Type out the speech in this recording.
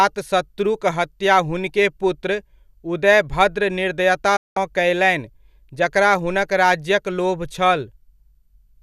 अजातशत्रुक हत्या हुनके पुत्र उदयभद्र निर्दयतासँ कयलनि जकरा हुनक राज्यक लोभ छल।